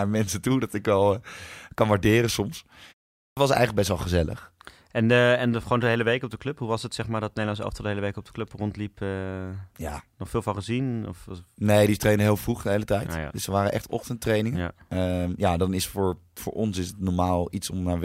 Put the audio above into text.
mensen toe. Dat ik wel eh, kan waarderen soms. Dus was eigenlijk best wel gezellig. En, eh, en de, gewoon de hele week op de club. Hoe was het zeg maar dat Nederlands elftal de hele week op de club rondliep? Eh? ja. Nog veel van gezien? Of Nee, die trainen heel vroeg de hele tijd. Ah, dus ze waren echt ochtendtrainingen. Ja, ehm, ja dan is voor, voor ons is het normaal iets om naar